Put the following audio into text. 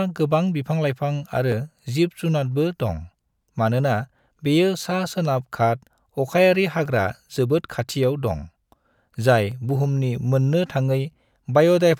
गोबां बिफां-लायफां आरो जिब जुनादबो दं मानोना बेयो सा सोनाब घाट अखायारिहाग्रा जोबोद खाथियाव दं, जाय बुहुमनि मोन्नो थाङै